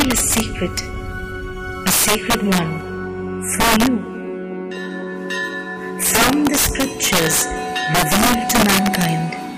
a secret, a sacred one, for you. From the scriptures revealed to mankind.